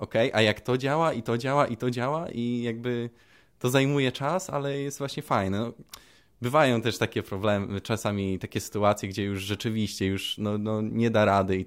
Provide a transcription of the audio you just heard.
okej, okay, a jak to działa i to działa i to działa i jakby to zajmuje czas, ale jest właśnie fajne. No, bywają też takie problemy, czasami takie sytuacje, gdzie już rzeczywiście już no, no nie da rady i